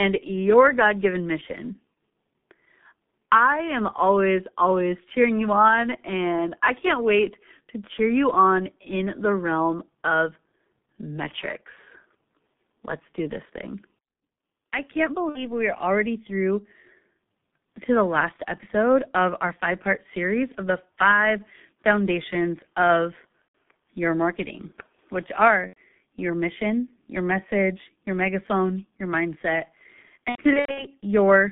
your God given mission. I am always, always cheering you on and I can't wait to cheer you on in the realm of metrics. Let's do this thing. I can't believe we are already through to the last episode of our five part series of the five foundations of your marketing, which are your mission, your message, your megaphone, your mindset, and today, your